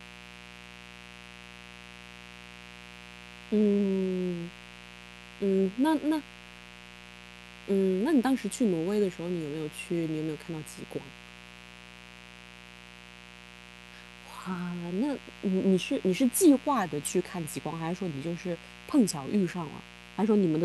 嗯嗯，那那嗯，那你当时去挪威的时候，你有没有去？你有没有看到极光？哇，那你你是你是计划的去看极光，还是说你就是碰巧遇上了？还是说你们的